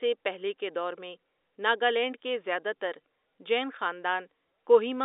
سے پہلے کے دور میں، ناگالینڈ کے زیادہ تر جین خاندان کوہیما